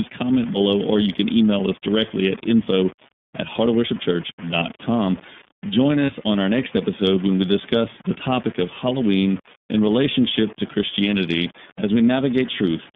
comment below or you can email us directly at info at heartofworshipchurch.com. Join us on our next episode when we discuss the topic of Halloween in relationship to Christianity as we navigate truth